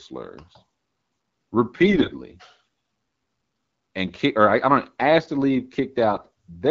slurs, repeatedly, and kick or I, I don't asked to leave, kicked out. They